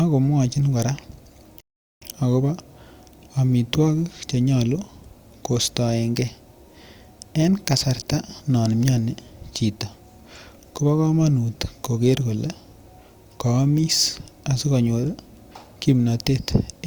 ako mwochin kora akopo amitwokik chenyolu kostoengei eng kasarta no mioni chito Kobo komonut koker kole kaamis asikonyor kimnotet